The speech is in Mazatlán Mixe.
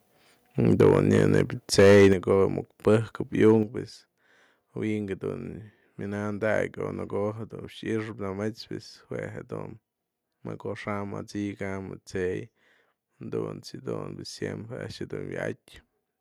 a'ax jadun yë nebya tsë'ëy në ko'o muk pëkëp iunkë pues wi'ink jadun myananda'ak o në ko'o dun i'ixap më mech jue jadun më koxa'am më t'sikam tsë'ëy jadunt's yë dun pues siemprem a'ax dun wyatyë